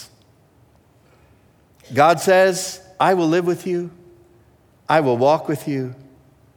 God says, I will live with you, I will walk with you,